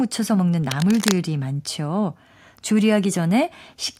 무쳐서 먹는 나물들이 많죠. 조리하기 전에